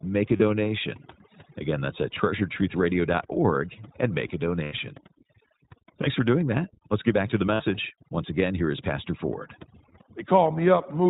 Make a Donation. Again, that's at treasuredtruthradio.org and make a donation. Thanks for doing that. Let's get back to the message. Once again, here is Pastor Ford. They called me up,